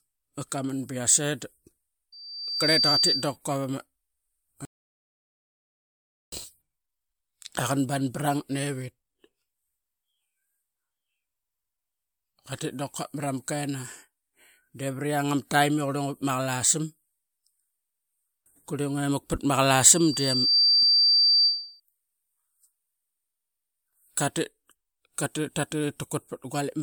kaman, biasei kreda qatit da qaquap i qan ban braqot nevit qatit da qaquap ngat marama kenaqio. Priang ama taim i qurequa vat ma lasam quringal mak patma qarlasam katit tatit tatit ip ta kut pat gua galip